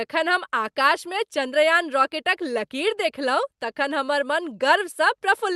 जखन हम आकाशमे चन्द्रयान रॉकेटक लकीर देखलहुँ तखन हमर मन गर्वसँ प्रफुल्लित